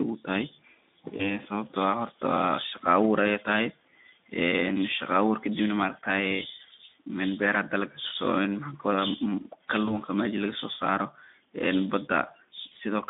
sababta oo ah horta shaqo abuur ayeey tahay, kaluunka meesha laga soo saaro ee Bada, sidokale